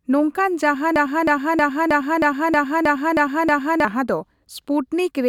ᱱᱚᱝᱠᱟᱱ ᱡᱟᱦᱟᱸᱱ ᱡᱟᱦᱟᱸ ᱫᱳ ᱥᱯᱩᱴᱱᱤᱠ